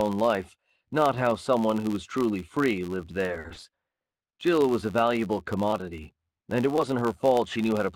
own life, not how someone who was truly free lived theirs. Jill was a valuable commodity, and it wasn't her fault she knew how to